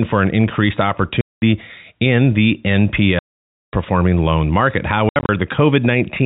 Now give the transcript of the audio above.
for an increased opportunity in the NPL performing loan market. However, the COVID 19